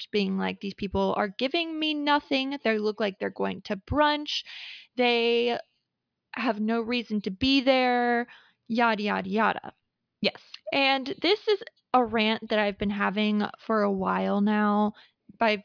being like, these people are giving me nothing. They look like they're going to brunch. They have no reason to be there, yada, yada, yada. Yes. And this is a rant that I've been having for a while now. I